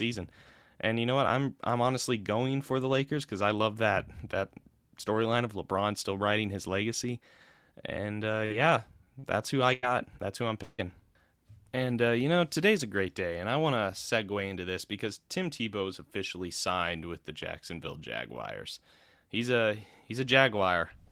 season. And you know what? I'm I'm honestly going for the Lakers because I love that that storyline of LeBron still writing his legacy. And uh, yeah, that's who I got. That's who I'm picking. And, uh, you know, today's a great day, and I want to segue into this because Tim Tebow is officially signed with the Jacksonville Jaguars. He's a he's a Jaguar,